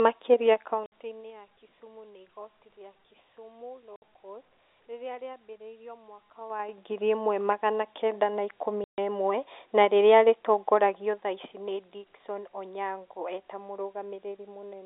makĩria kaũntĩ-inĩ ya Kisumu nĩ igoti rĩa Kisumu Law Court rĩrĩa rĩambĩrĩirio mwaka wa ngiri ĩmwe magana kenda na ikũmi na ĩmwe, na rĩrĩa rĩtongoragio thaici nĩ Dickson Onyango eta mũrũgamĩrĩri mũnene.